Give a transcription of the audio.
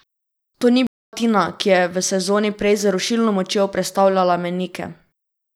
To ni Tina, ki je v sezoni prej z rušilno močjo prestavljala mejnike.